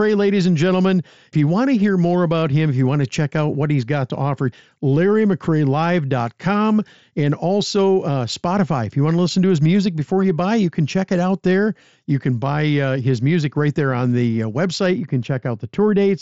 ladies and gentlemen, if you want to hear more about him, if you want to check out what he's got to offer, com, and also uh, Spotify. If you want to listen to his music before you buy, you can check it out there. You can buy uh, his music right there on the uh, website. You can check out the tour dates